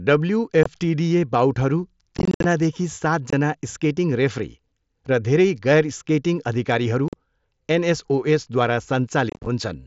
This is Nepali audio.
डब्ल्युएफटिडिए बाउटहरू तिन जनादेखि सात जना स्केटिङ रेफरी र धेरै गैर स्केटिङ्ग अधिकारीहरू, एनएसओएस, द्वारा सञ्चालित हुन्छन्।